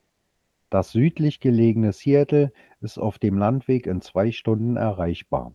Das südlich gelegene Seattle ist auf dem Landweg in zwei Stunden erreichbar.